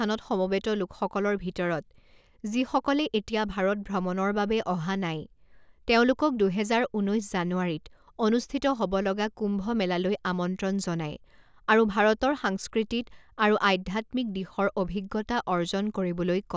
সমবেত লোকসকলৰ ভিতৰত যিসকলে এতিয়া ভাৰত ভ্ৰমণৰ বাবে অহা নাই, তেওঁলোকক দুহেজাৰ ঊনৈছ জানুৱাৰীত অনুষ্ঠিত হ’ব লগা কুম্ভমেলালৈ আমন্ত্ৰণ জনায় আৰু ভাৰতৰ সাংস্কৃতিত আৰু আধ্যাত্মিক দিশৰ অভিজ্ঞতা অৰ্জন কৰিবলৈ